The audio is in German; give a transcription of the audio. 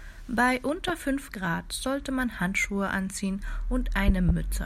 Bei unter fünf Grad sollte man Handschuhe anziehen und eine Mütze